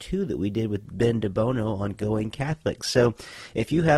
two that we did with Ben DeBono on Going Catholic. So if you have